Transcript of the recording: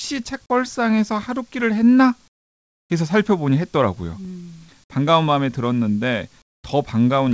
혹시 책걸상에서 하루끼를 했나 해서 살펴보니 했더라고요. 음. 반가운 마음에 들었는데 더 반가운